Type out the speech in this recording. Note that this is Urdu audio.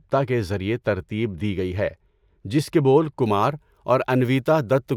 گپتا کے ذریعے ترتیب دی گئی ہے جس کے بول کمار اور انویتا دت